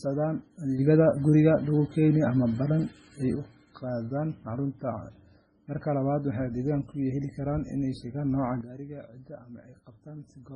codsadaan adeegga guriga lagu keeno ama ballan ay u qabsadaan xarunta dayactirka. Marka labaad, waxay adeegyadaas ku jeli karaan iyagoo sheegaya nooca gaariga, ciladda ay qabto, iyo